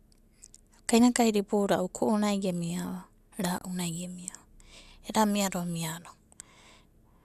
Kainagai iboudadai a'ana ra'una gemia ro'ava. Eda miado miado miado